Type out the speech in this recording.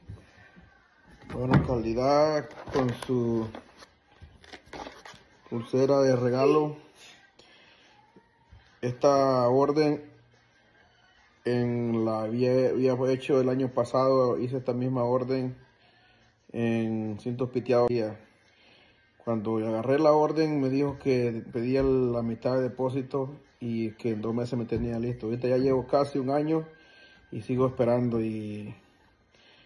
Buena calidad con su pulsera de regalo. Esta orden en la había, había hecho el año pasado, hice esta misma orden en cientos Piteados. Cuando agarré la orden me dijo que pedía la mitad de depósito y que en dos meses me tenía listo. Ahorita ya llevo casi un año y sigo esperando y